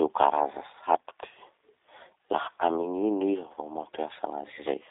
ireo karaza satroky? Laha amy gn'ino iha vao mampiasa gn'azy rey?